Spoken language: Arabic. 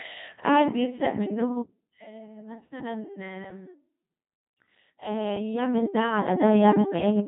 قاعد بيسرق منهم آه، مثلا آه، يعمل ده على ده يعمل مقالب